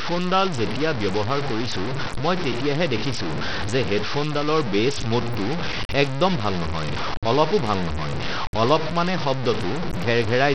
হেডফোনডাল যেতিয়া ব্য়ৱহাৰ কৰিছোঁ মই তেতিয়াহে দেখিছোঁ যে হেডফোনডালৰ বেচ মোডটো একদম ভাল নহয় অলপো ভাল নহয় অলপমানে শব্দটো ঘেৰঘেৰাই